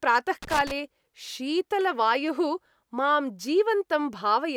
प्रातःकाले शीतलवायुः मां जीवन्तं भावयति।